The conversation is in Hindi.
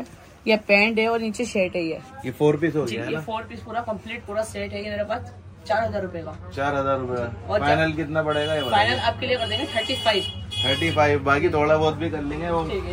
ये पैंट है और नीचे शर्ट है ये ये फोर पीस हो गया ये फोर पीस पूरा कम्प्लीट पूरा सेट है मेरे पास चार हजार रूपए का चार हजार रूपए का फाइनल कितना पड़ेगा ये फाइनल आपके लिए कर देंगे थर्टी फाइव थर्टी फाइव बाकी थोड़ा बहुत भी कर लेंगे वो